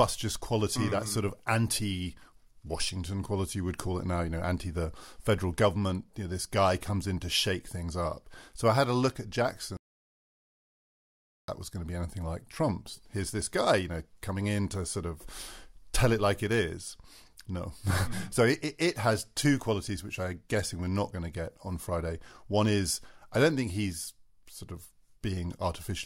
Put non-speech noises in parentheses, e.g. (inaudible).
rumbustious quality, mm that sort of anti Washington quality, would call it now, you know, anti the federal government. You know, this guy comes in to shake things up. So I had a look at Jackson's that was going to be anything like Trump's. Here's this guy, you know, coming in to sort of tell it like it is. No. (laughs) so it, it has two qualities which I'm guessing we're not going to get on Friday. One is, I don't think he's sort of being artificially